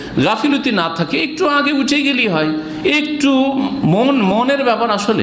গাফিলতি না থাকে একটু আগে উঠে গেলেই হয় একটু মন মনের ব্যাপার আসলে